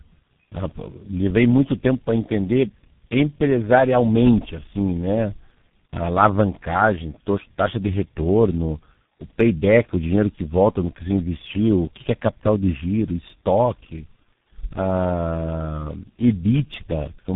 A, levei muito tempo para entender empresarialmente, assim, né? A alavancagem, taxa de retorno, o payback, o dinheiro que volta no que se investiu, o que é capital de giro, estoque, a EBITDA, que são